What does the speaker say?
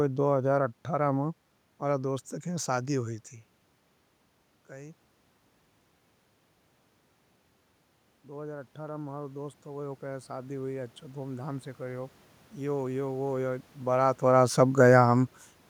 दो हजार अट्ठारह मारे दोस्ते कहें सादी होई थी, कही दो हजार अट्ठारह मारे दोस्ते कहें सादी होई अच्छा धूमधाम से करेयो यो यो यो बरात वरा सब गया। हम